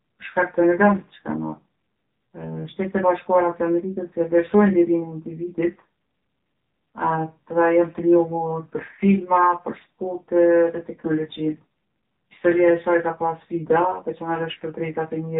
për shkak të imigrantve që kanë ardhë. Shtetet e Bashkuara të Amerikës e vlersojnë lirinë e individit. Ata janë të njohur për filma, për sporte edhe teknologji. Historia e saj ka pasë sfida, veçanarisht për drejtat e